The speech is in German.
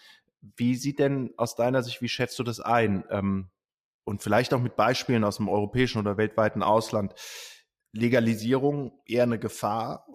wie sieht denn aus deiner Sicht, wie schätzt du das ein? Ähm, und vielleicht auch mit Beispielen aus dem europäischen oder weltweiten Ausland. Legalisierung eher eine Gefahr